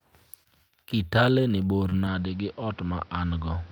Kitale ni bor nade gi ot ma an-go?